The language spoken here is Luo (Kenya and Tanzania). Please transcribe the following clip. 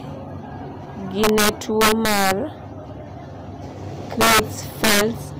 gi ne tuo mar Creutzfeldt